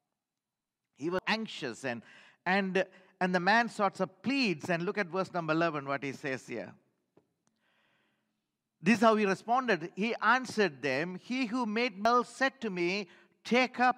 he was anxious and and and the man sorts of pleads and look at verse number 11 what he says here. This is how he responded. He answered them, He who made me well said to me, Take up